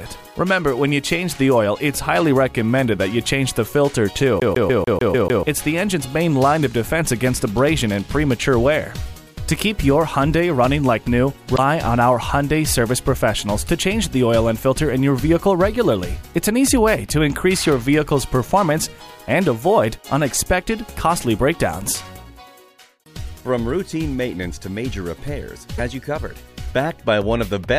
it. Remember, when you change the oil, it's highly recommended that you change the filter too. It's the engine's main line of defense against abrasion and premature wear. To keep your Hyundai running like new, rely on our Hyundai service professionals to change the oil and filter in your vehicle regularly. It's an easy way to increase your vehicle's performance and avoid unexpected, costly breakdowns. From routine maintenance to major repairs, has you covered. Backed by one of the best